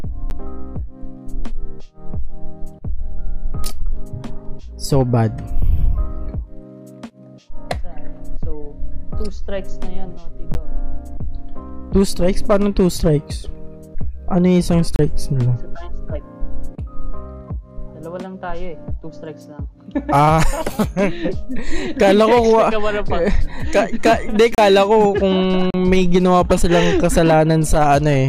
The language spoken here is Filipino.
so bad so two strikes na yan no tito two strikes paano two strikes ano yung isang strikes nila isa strike dalawa lang tayo eh two strikes lang Ah. kala ko ka, ka, de, kala ko kung may ginawa pa silang kasalanan sa ano eh,